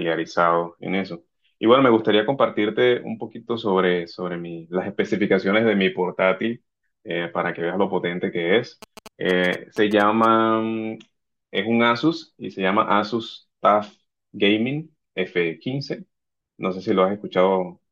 familiarizado en eso. Y bueno, me gustaría compartirte un poquito sobre, sobre mi- las especificaciones de mi portátil eh, para que veas lo potente que es. Eh, se llama es un Asus y se llama Asus TUF Gaming F15. No sé si lo has escuchado